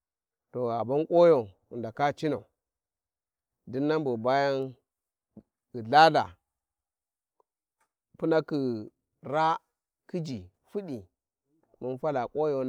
to gha ban kuwayo ghi ndaka Cariau dinnan bu ghi bayan ghi thalha punakhi raa khiji, Fudi Munfala Kumayona